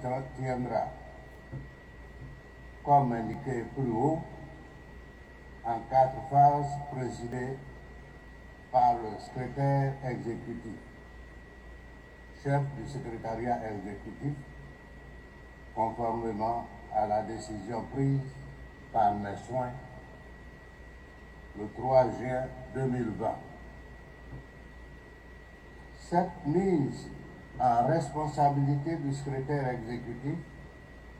tiendra comme indiqué plus haut, en quatre phases présidées par le secrétaire exécutif, chef du secrétariat exécutif, conformément à la décision prise par mes soins le 3 juin 2020. Cette mise en responsabilité du secrétaire exécutif